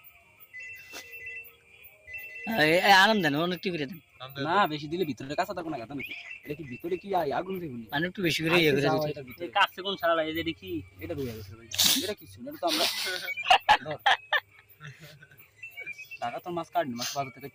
আরাম দেন অনেক করে দেন না বেশি দিলে ভিতরে কাঁচা থাকো না নাকি এটা কি ভিতরে কি আগুন যেগুলো মানে একটু বেশি করে ইয়ে করে দিতে কাছে কোন ছাড়া লাগে এটা কি এটা রয়ে গেছে ভাই এটা কি শুনে তো আমরা টাকা তো মাছ কাটনি মাছ বাজার থেকে